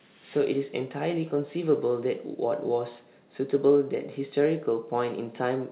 so IT is entirely conceivable that what was suitable that historical point in time